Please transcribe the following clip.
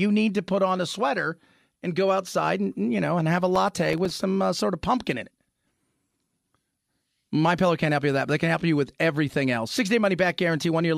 You need to put on a sweater and go outside and, you know, and have a latte with some uh, sort of pumpkin in it. My pillow can't help you with that, but they can help you with everything else. Six day money back guarantee, one year